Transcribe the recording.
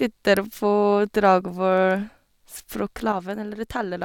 sitter på Dragvoll språklaben eller